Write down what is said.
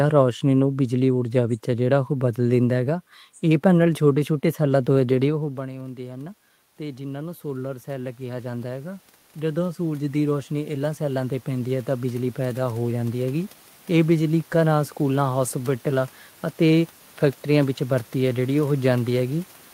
یا روشنی نوں بجلی انرجی وچ جیڑا اوہ بدل دے گا۔ ایہ پینل چھوٹی چھوٹی سِلاں توں بنے ہوندے ہن تے جنہانوں سولر سِل کہا جاندا ہے۔ جدوں سورج دی روشنی اِنہاں سِلاں تے پیندی ہے تاں بجلی پیدا ہو جاندی ہے۔ ایہ بجلی کاراں، سکولاں، ہاسپتالاں اتے فیکٹریاں وچ ورتی جاندی ہے۔